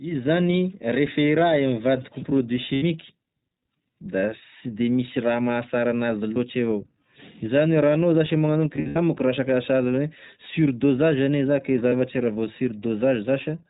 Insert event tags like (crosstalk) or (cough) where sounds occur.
Izy zany refa e raha gne mivadiky produit chimiky da sy de misy raha mahasara anazy loatry evao izany hoe ra anao zash e magnano iza monko ra saka (unintelligible) surdosage ane iza ke zavatry raha surdosage za sha